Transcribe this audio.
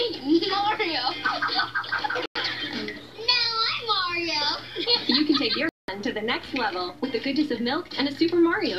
Mario. now I'm Mario. you can take your fun to the next level with the goodness of milk and a Super Mario